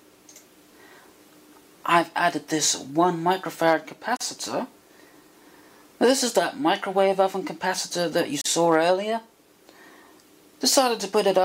I've added this 1 microfarad capacitor. Now this is that microwave oven capacitor that you saw earlier. Decided to put it